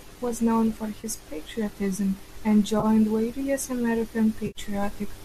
was known for his patriotism and joined various American patriotic